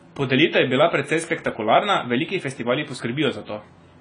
Podelitev je bila precej spektakularna, veliki festivali poskrbijo za to.